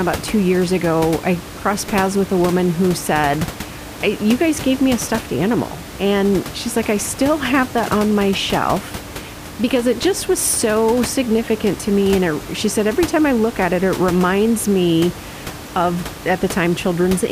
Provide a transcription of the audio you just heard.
about two years ago. I crossed paths with a woman who said, You guys gave me a stuffed animal. And she's like, I still have that on my shelf because it just was so significant to me. And it, she said, Every time I look at it, it reminds me of, at the time, Children's